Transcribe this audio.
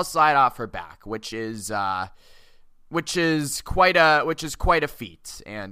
slide off her back, which is uh, which is quite a which is quite a feat and